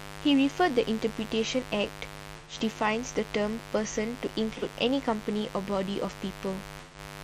he referred the Interpretation Act defines the term person to include any company or body of people